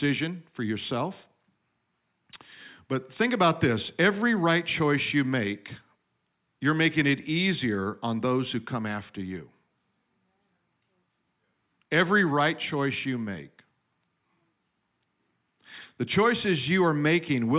decision for yourself. But think about this every right choice you make, you're making it easier on those who come after you. Every right choice you make. The choices you are making will